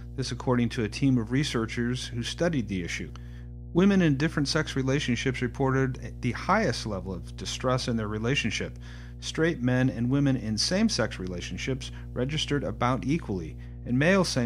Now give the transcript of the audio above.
This, according to a team of researchers who studied the issue. Women in different sex relationships reported the highest level of distress in their relationship. Straight men and women in same sex relationships registered about equally, and male same